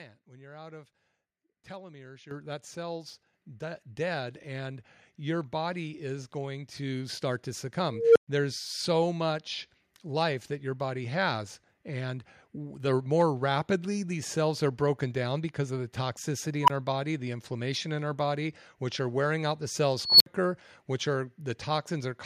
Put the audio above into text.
plant. When you're out of telomeres, you that cell's de- dead and your body is going to start to succumb. There's so much life that your body has and the more rapidly these cells are broken down because of the toxicity our body, the inflammation in our body, which are wearing out the cells quicker, which are the toxins are